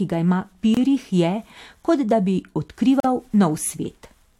ki ga ima Pirih, je, kot da bi odkrival nov svet.